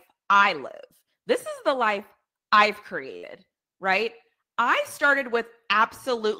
I live. This is the life I've created, right? I started with absolutely